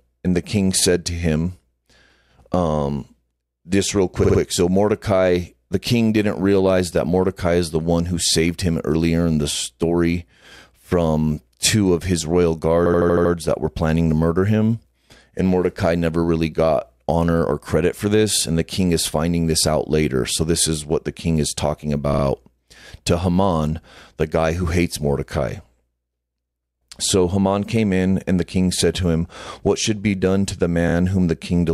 and the king said to him, um, this real quick. So Mordecai, the king didn't realize that Mordecai is the one who saved him earlier in the story from two of his royal guards that were planning to murder him. And Mordecai never really got honor or credit for this. And the king is finding this out later. So this is what the king is talking about to Haman, the guy who hates Mordecai. So Haman came in, and the king said to him, What should be done to the man whom the king